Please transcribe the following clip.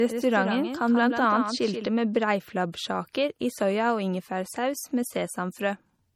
Restauranten kan blant annet skilte med breiflabbkjaker i soya- og ingefærsaus med sesamfrø.